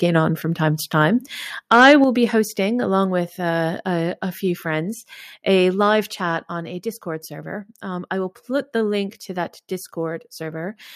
in on from time to time, I will be hosting, along with uh, a, a, few friends, a live chat on a Discord server. Um, I will put the link to that Discord server